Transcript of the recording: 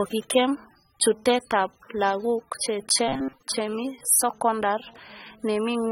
kokikem chutetab laguk cheechen-chemi sokondar nemi